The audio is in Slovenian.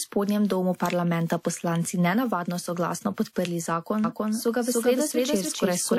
spodnjem domu parlamenta poslanci nenavadno soglasno podprli zakon, so ga v sredo zvečer skoraj